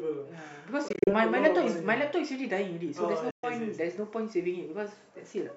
ya because my laptop is already my laptop is already dying already so there is point there is not point saving it because that's it lah